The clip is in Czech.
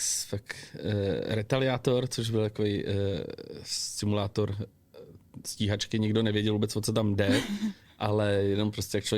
X, tak uh, eh, Retaliator, což byl takový uh, simulátor stíhačky, nikdo nevěděl vůbec, o co tam jde. ale jenom prostě jak člověk